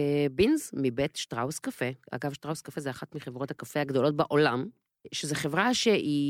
uh, בינז מבית שטראוס קפה. אגב, שטראוס קפה זה אחת מחברות הקפה הגדולות בעולם. שזו חברה שהיא